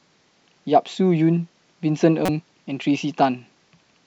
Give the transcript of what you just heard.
Yap Su Yin Vincent Ng and Tracey Tan